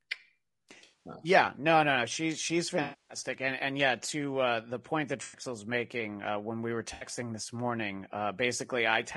notch. Yeah, no, no, no. She's she's fantastic, and and yeah, to uh, the point that Drexel's making uh, when we were texting this morning, uh, basically I